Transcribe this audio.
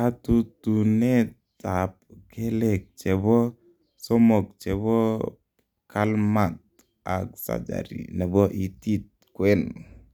katutunet ab keleg chebo somog chebo pkalmat ag surgery chebo itit kwen